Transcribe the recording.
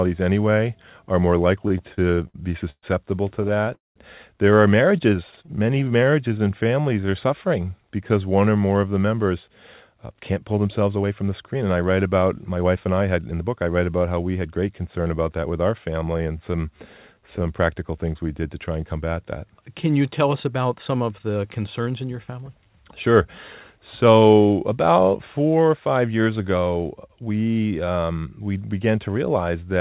anyway are more likely to be susceptible to that. There are marriages, many marriages and families are suffering because one or more of the members uh, can't pull themselves away from the screen. And I write about my wife and I had in the book. I write about how we had great concern about that with our family and some some practical things we did to try and combat that. Can you tell us about some of the concerns in your family? Sure. So about four or five years ago, we um, we began to realize that